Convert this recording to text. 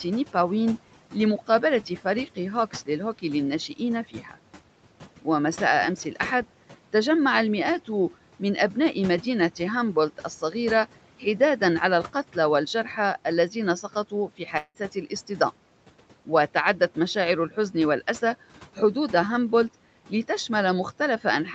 نيباوين لمقابلة فريق هوكس للهوكي للناشئين فيها. ومساء أمس الأحد تجمع المئات من أبناء مدينة هامبولت الصغيرة حدادا على القتلى والجرحى الذين سقطوا في حادثة الاصطدام. وتعدت مشاعر الحزن والأسى حدود هامبولت لتشمل مختلف أنحاء